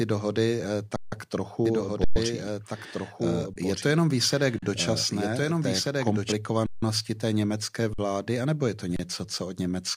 dohody eh, tak trochu boří. Eh, je to jenom výsledek dočasné té komplikovanosti té německé vlády, anebo je to něco, co od Německa